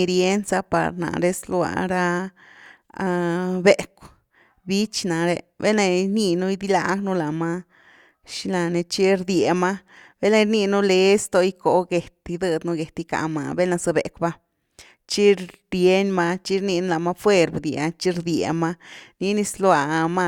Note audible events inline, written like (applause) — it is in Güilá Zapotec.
rien za par nare zlua, ra, (hesitation) becw, bich nare, valna gininu gydilag nú la ma shilani tchi rdie ma valna rninu blez the gico get, gidëdnu get gickama valna za becw va, tchi rien ma tchi rninu lama fuer bdie va, tchi rdiema, ni ni zlua